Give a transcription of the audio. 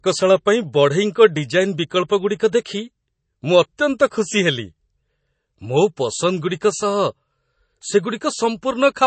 ପାକଶାଳା ପାଇଁ ବଢ଼େଇଙ୍କ ଡିଜାଇନ୍ ବିକଳ୍ପଗୁଡ଼ିକ ଦେଖି ମୁଁ ଅତ୍ୟନ୍ତ ଖୁସି ହେଲି। ମୋ' ପସନ୍ଦଗୁଡ଼ିକ ସହ ସେଗୁଡ଼ିକ ସମ୍ପୂର୍ଣ୍ଣ